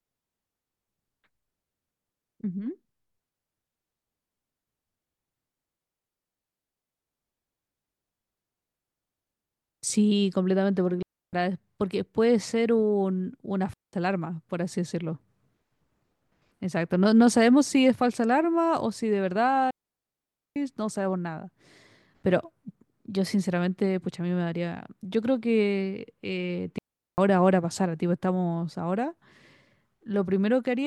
ujú. sí, completamente, porque para, porque puede ser un, una falsa alarma, por así decirlo. Exacto. No, no sabemos si es falsa alarma o si de verdad no sabemos nada. Pero yo sinceramente, pucha, a mí me daría, yo creo que eh, tipo ahora, ahora pasara, tipo estamos ahora, lo primero que